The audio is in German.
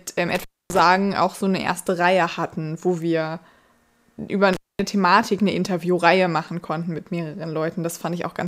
ähm, sagen auch so eine erste Reihe hatten, wo wir über eine Thematik eine Interviewreihe machen konnten mit mehreren Leuten. Das fand ich auch ganz